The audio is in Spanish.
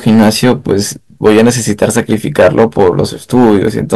gimnasio pues voy a necesitar sacrificarlo por los estudios.